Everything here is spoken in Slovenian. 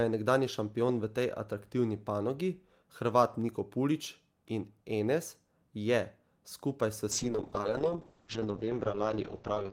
je nekdanji šampion v tej atraktivni panogi, Hrvat Niko Pulić, in Enes je, skupaj s sinom Alenom, že novembra lani opravil